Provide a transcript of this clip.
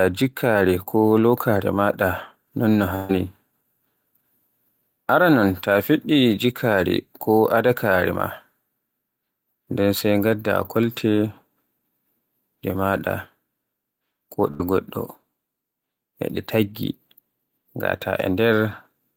jikkare ko lokaare maaɗa nonno haani. Aranon ta fuɗɗi jikkare ko adakare maaɗa nden ngadda kolte maaɗa ko de goɗɗo e ɗe taggi.